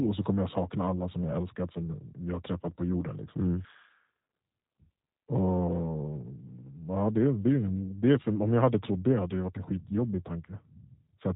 och så kommer jag sakna alla som jag älskat som jag träffat på jorden. Liksom. Mm. Och ja, det, det, det för, om jag hade trott det hade det varit en skitjobbig tanke. Så att